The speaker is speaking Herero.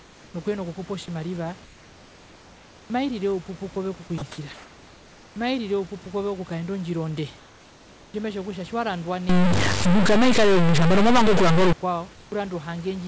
nokuhina okukupa otjimariva, mirire oupupu kove okuisira, mairire oupupu kove okukaenda ondjira onde motjimbe tjokutja tjiwarandwa nai muhuka maikarira kutja movanga okurandwa rukwao urande ohange ndji